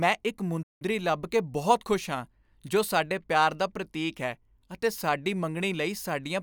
ਮੈਂ ਇੱਕ ਮੁੰਦਰੀ ਲੱਭ ਕੇ ਬਹੁਤ ਖੁਸ਼ ਹਾਂ ਜੋ ਸਾਡੇ ਪਿਆਰ ਦਾ ਪ੍ਰਤੀਕ ਹੈ ਅਤੇ ਸਾਡੀ ਮੰਗਣੀ ਲਈ ਸਾਡੀਆਂ